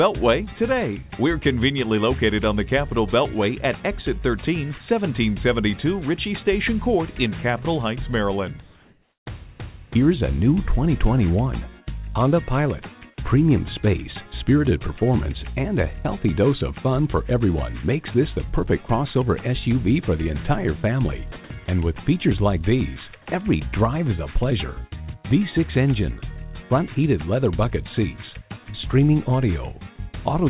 Beltway, today. We're conveniently located on the Capitol Beltway at Exit 13, 1772 Ritchie Station Court in Capitol Heights, Maryland. Here's a new 2021 Honda Pilot. Premium space, spirited performance, and a healthy dose of fun for everyone makes this the perfect crossover SUV for the entire family. And with features like these, every drive is a pleasure. V6 engine, front heated leather bucket seats, streaming audio,